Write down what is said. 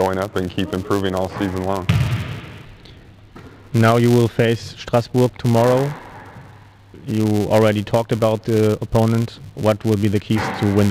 going up and keep improving all season long. Now you will face Strasbourg tomorrow. You already talked about the opponent. What will be the keys to win